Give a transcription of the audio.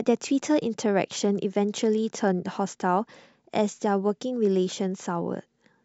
their Twitter interactions eventually turned hostile as their working relation soured